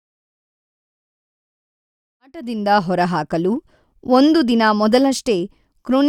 oak land ನಲ್ಲಿ Kiwis ರನ್ನು ಆಟದಿಂದ ಹೊರಹಾಕಲು ಒಂದು ದಿನ ಮೊದಲಷ್ಟೇ